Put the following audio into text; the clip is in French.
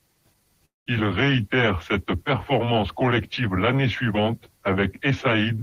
Il réitère cette performance collective l'année suivante, avec Essaïd,